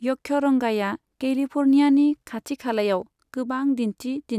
यक्षरंगाया कैलिफोर्नियानि खाथि खालायाव गोबां दिन्थि